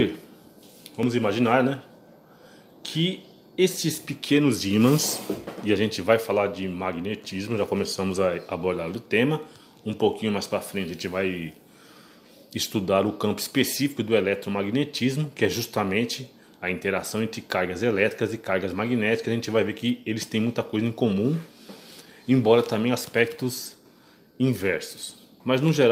vamos imaginar, né? Que estes pequenos ímãs, e a gente vai falar de magnetismo, já começamos a abordar o tema. Um pouquinho mais para frente a gente vai estudar o campo específico do eletromagnetismo, que é justamente a interação entre cargas elétricas e cargas magnéticas. A gente vai ver que eles têm muita coisa em comum, embora também aspectos inversos. Mas no geral,